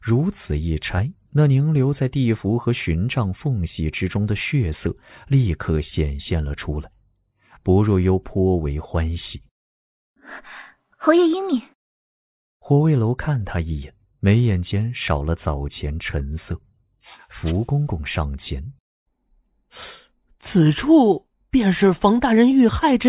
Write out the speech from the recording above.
如此一拆，那凝留在地符和寻杖缝隙之中的血色立刻显现了出来。不若幽颇为欢喜。侯爷英明。火卫楼看他一眼，眉眼间少了早前沉色。福公公上前，此处便是冯大人遇害之